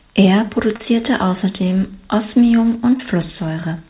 Er produzierte außerdem Osmium und Flusssäure.